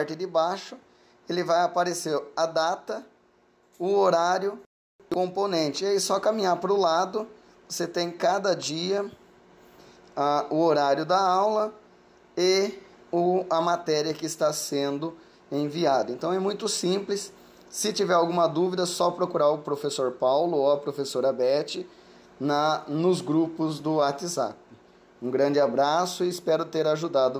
de baixo, ele vai aparecer a data, o horário e o componente. E aí, só caminhar para o lado, você tem cada dia a, o horário da aula e o, a matéria que está sendo enviada. Então, é muito simples. Se tiver alguma dúvida, é só procurar o professor Paulo ou a professora Beth na, nos grupos do WhatsApp. Um grande abraço e espero ter ajudado